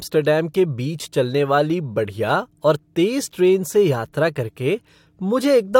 Amsterdam के बीच चलने वाली बढ़िया और तेज़ ट्रेन से यात्रा करके मुझे एकदम